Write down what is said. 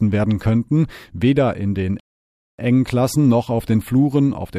werden könnten, weder in den engen Klassen noch auf den Fluren, auf